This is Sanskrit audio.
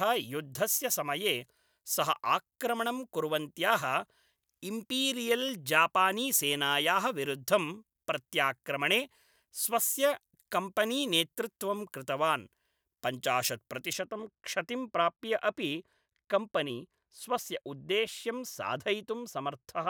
युद्धस्य समये, सः आक्रमणं कुर्वन्त्याः इम्पीरियल्जापानीसेनायाः विरुद्धं प्रत्याक्रमणे स्वस्य कम्पनीनेतृत्वं कृतवान्, पञ्चाशत् प्रतिशतं क्षतिं प्राप्य अपि कम्पनी स्वस्य उद्देश्यं साधयितुं समर्थः